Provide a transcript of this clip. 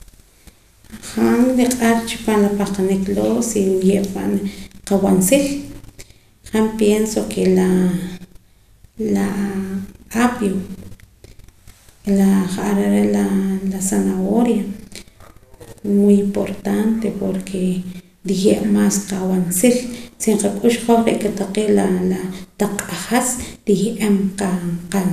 Han niq'ar chi paam la pahqanik loo' si nriye' pa'na qawaansil han pienso ke la la apio ja'ar are' la zanahoria muy importante porke nriye' maas qawaansil sii nqak'ux hoj re' aka taqee' la la q'ajas nriye'em maas